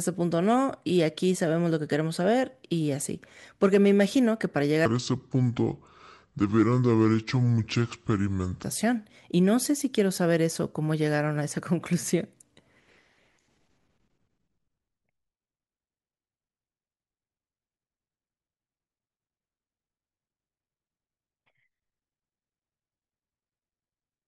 este punto no, y aquí sabemos lo que queremos saber y así. Porque me imagino que para llegar a ese punto debieron de haber hecho mucha experimentación. Y no sé si quiero saber eso, cómo llegaron a esa conclusión.